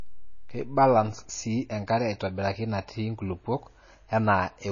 Keibalans siienkare aaitobiraki naatii nkulupuok anaa